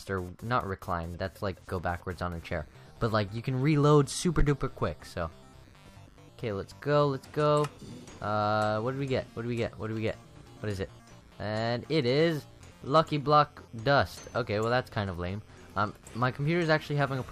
or not recline that's like go backwards on a chair but like you can reload super duper quick so okay let's go let's go uh what do we get what do we get what do we get what is it and it is lucky block dust okay well that's kind of lame um my computer is actually having a